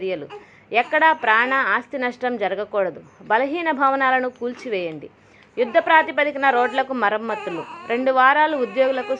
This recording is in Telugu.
చర్యలు ఎక్కడా ప్రాణ ఆస్తి నష్టం జరగకూడదు బలహీన భవనాలను కూల్చివేయండి యుద్ధ ప్రాతిపదికన రోడ్లకు మరమ్మతులు రెండు వారాలు ఉద్యోగులకు